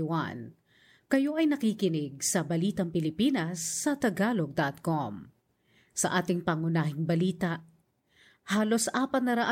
Kayo ay nakikinig sa Balitang Pilipinas sa Tagalog.com. Sa ating pangunahing balita, halos 400